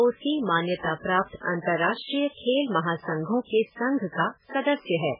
ओ C मान्यता प्राप्त अंतर्राष्ट्रीय खेल महासंघों के संघ का सदस्य है।